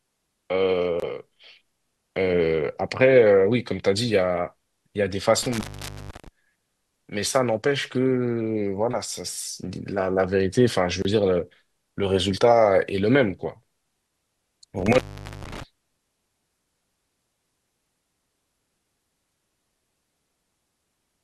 Euh, euh, après, euh, oui, comme tu as dit, il y a, il y a des façons mais ça n'empêche que, euh, voilà, ça, s- la, la vérité, enfin, je veux dire, le, le résultat est le même, quoi. Donc,